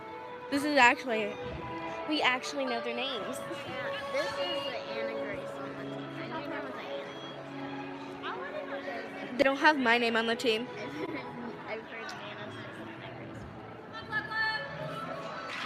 This is actually, we actually know their names. Yeah, this is the Anna Grace one. I Anna. They don't have my name on the team.